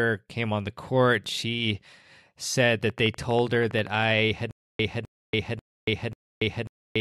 came on the court, she said that they told her that I had college